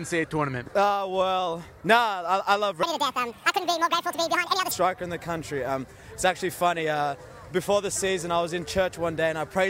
NCAA tournament. Uh, well, nah, I, I love Rennie to death. Um, I couldn't be more grateful to be behind any other striker in the country. Um, it's actually funny. Uh, before the season, I was in church one day and I prayed